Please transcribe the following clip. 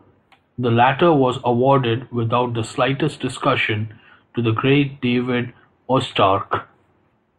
The latter was awarded without the slightest discussion to the great David Oistrakh.